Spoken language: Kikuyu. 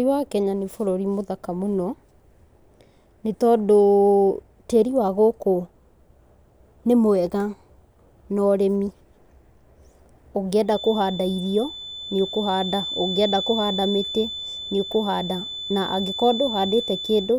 wa Kenya nĩ bũrũri mũthaka mũno tondũ tĩri wa gũkũ nĩ mwega na ũrĩmi, ũngĩenda kũhanda irio nĩ kũhanda irio nĩ ũkũhanda, ũngĩenda kũhanda mĩtĩ nĩ ũkũhanda na angĩkorwo ndũhandĩte kĩndũ